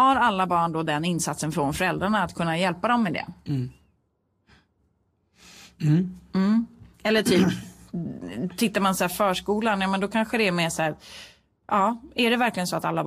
har alla barn då den insatsen från föräldrarna att kunna hjälpa dem med det? Mm. Mm. mm. Eller typ tittar man så här förskolan, ja men då kanske det är mer så här, ja, är det verkligen så att alla